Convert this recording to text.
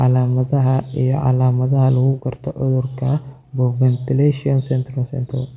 calamadaha iyo calaamadaha lagu garto cudurka hypoventilation Central Central?